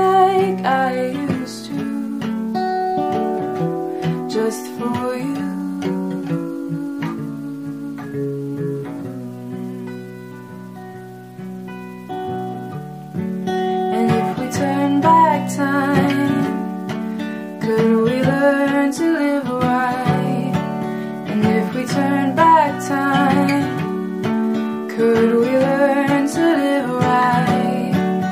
And if we turn back time, could we learn to live right? And if we turn back time, could we learn to live right?